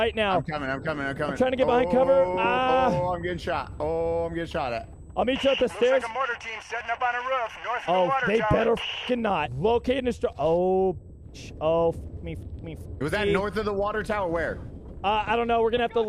now. I'm coming, I'm coming, I'm coming. I'm trying to get behind oh, cover. Oh, uh, oh, I'm getting shot. Oh, I'm getting shot at. I'll meet you at the Looks stairs. Like a mortar team setting up on a roof north of oh, the water they tower. better f***ing not. Locate and Oh, oh, me, me. Was that me. north of the water tower? Where? Uh, I don't know. We're gonna have to